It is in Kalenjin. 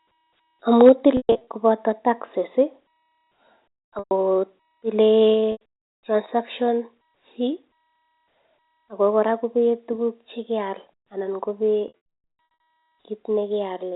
Amuu tilee kobata taxes akotile transcations fee akokoran kopee tuguk chekee alee anan kobee kit nekealee